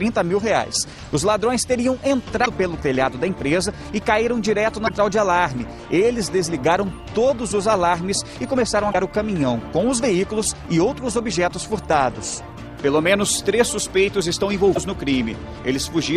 mil reais. Os ladrões teriam entrado pelo telhado da empresa e caíram direto na central de alarme. Eles desligaram todos os alarmes e começaram a o caminhão com os veículos e outros objetos furtados. Pelo menos três suspeitos estão envolvidos no crime. Eles fugiram